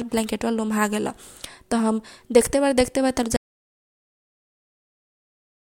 ब्ल्यान्केट बा लोमा गेल। त हम देखते बारी देख ते बारी तालु जा